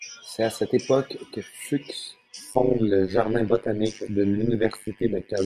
C'est à cette époque que Fuchs fonde le jardin botanique de l'université de Kazan.